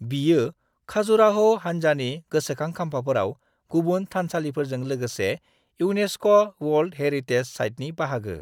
बियो खाजुराह' हान्जानि गोसोखां खाम्फाफोराव गुबुन थानसालिफोरजों लोगोसे इउनेस्क' वर्ल्ड हेरिटेज साइटनि बाहागो।